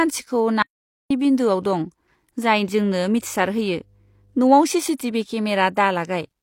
मानसिखौ बिन्दोआव दं, जाय जोंनो मिथिसार होयो, न'आव सीसीटिभि केमेरा दालागाय